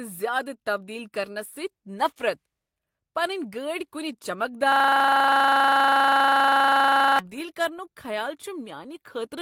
زیادٕ تبدیل کرنس سۭتۍ نفرت۔ پنٕنۍ گاڑ کنہ چمکدار، تبدیل کرنک خیال چھ میانہ خٲطرٕ